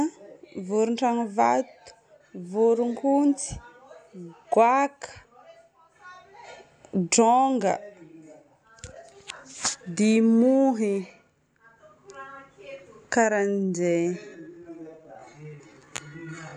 vorotragnovato, voronkontsy, goàka, drônga, dimoy, karan'izegny.